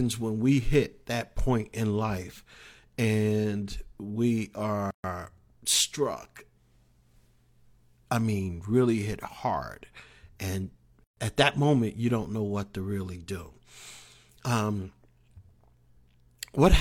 when we hit that point in life and we are struck? I mean, really hit hard. And at that moment, you don't know what to really do. Um, what